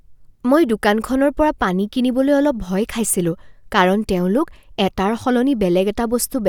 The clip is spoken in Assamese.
মই দোকানখনৰ পৰা পানী কিনিবলৈ অলপ ভয় খাইছিলোঁ কাৰণ তেওঁলোক এটাৰ সলনি বেলেগ এটা বস্তু